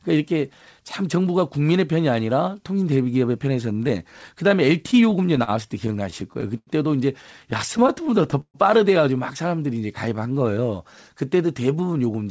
그러니까 이렇게 참 정부가 국민의 편이 아니라 통신 대비 기업의 편에 있었는데 그다음에 LTE 요금제 나왔을 때 기억나실 거예요. 그때도 이제 야 스마트폰보다 더 빠르대 가지고 막 사람들이 이제 가입한 거예요. 그때도 대부분 요금제가